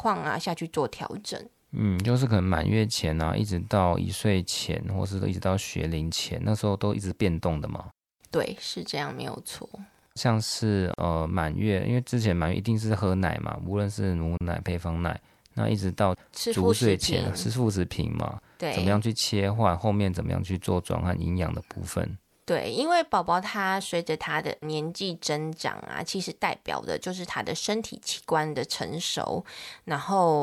况啊，下去做调整。嗯，就是可能满月前啊，一直到一岁前，或是一直到学龄前，那时候都一直变动的嘛。对，是这样，没有错。像是呃满月，因为之前满月一定是喝奶嘛，无论是母奶、配方奶，那一直到足水前吃副食品嘛，对，怎么样去切换，后面怎么样去做转换营养的部分。对，因为宝宝他随着他的年纪增长啊，其实代表的就是他的身体器官的成熟，然后